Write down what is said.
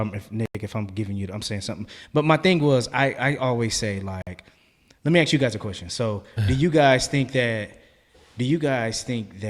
I'm if Nick, if I'm giving you I'm saying something. But my thing was I, I always say like, let me ask you guys a question. So do you guys think that do you guys think